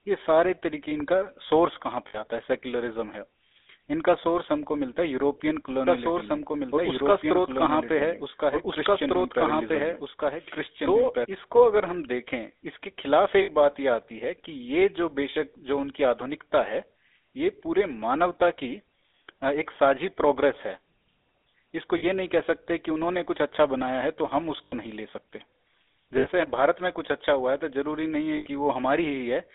ये सारे तरीके इनका सोर्स कहाँ आता है सेक्युलरिज्म है इनका सोर्स हमको मिलता है यूरोपियन कॉलोनियलिटी में और उसका स्रोत कहाँ पे है उसका है क्रिश्चियन इम्पेरलिज्म में तो इसको अगर हम देखें इसके खिलाफ एक बात यह आती है कि ये जो बेशक जो उनकी आधुनिकता है ये पूरे मानवता की एक साझी प्रोग्रेस है इसको ये नहीं कह सकते कि उन्होंने कुछ अच्छा बनाया है तो हम उसको नहीं ले सकते जैसे भारत में कुछ अच्छा हुआ है तो जरूरी नहीं है कि वो हमारी ही है